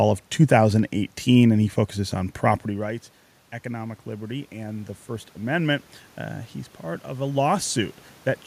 of 2018, and he focuses on property rights economic liberty and the First Amendment, uh, he's part of a lawsuit that